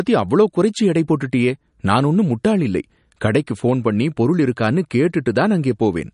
பத்தி அவ்ளோ குறைச்சு எடை போட்டுட்டியே! நான் ஒன்னும் முட்டாள் இல்லை, கடைக்கு ஃபோன் பண்ணி பொருள் இருக்கான்னு கேட்டுட்டு தான் அங்கே போவேன்.